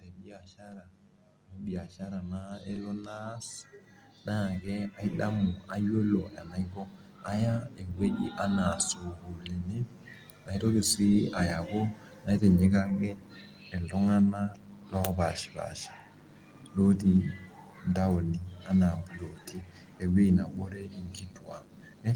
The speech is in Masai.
te biashara amu biashara naa elo naas naake aidamu, ayiolo enaiko. Aya ewueji anaa sukuulini naitoki sii ayau naitinyikaki iltung'anak loopashipaasha lotii intaoni ena ilootii ewuei nebore nkitwaak.